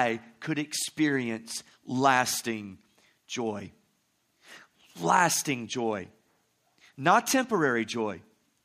could experience lasting joy. Lasting joy, not temporary joy.